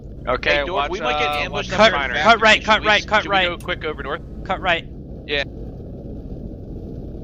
Okay, hey, watch, we might get uh, ambushed. Cut, cut, right, cut right, cut right. Should we go quick over north? Cut right. Yeah.